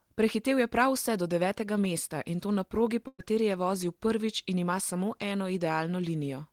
Prehitel je prav vse do devetega mesta, in to na progi, po kateri je vozil prvič in ima samo eno idealno linijo.